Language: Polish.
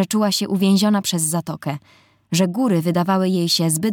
czuła się uwięziona przez zatokę, że góry wydawały jej się zbyt